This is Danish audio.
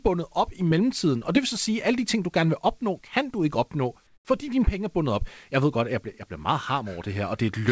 bundet op i mellemtiden. Og det vil så sige, at alle de ting, du gerne vil opnå, kan du ikke opnå, fordi dine penge er bundet op. Jeg ved godt, at jeg bliver, jeg bliver meget harm over det her, og det er et